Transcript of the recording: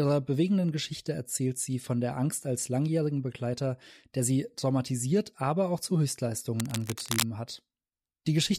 ihrer bewegenden Geschichte erzählt sie von der Angst als langjährigen Begleiter, der sie traumatisiert, aber auch zu Höchstleistungen angetrieben hat. Die Geschichte